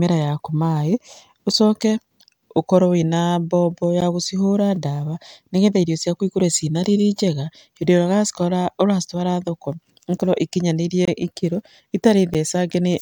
mĩmera yaku maĩ. Ũcoke ũkorwo wĩna mbombo ya gũcihũra ndawa nĩgetha irio ciaku ikũre ciĩna riri njega. Hĩndĩ ĩrĩa ũracitwara thoko, ikorwo ikinyanĩire ikĩro, itarĩ thecange